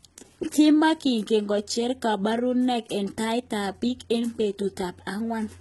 Kimanyinge kojer kaparunaik en tait ap pik en petut ap akwan